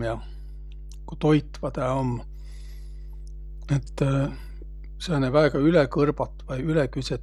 ja, ku toitva tä um. Et sääne väega ülekõrbat vai ülekõrbat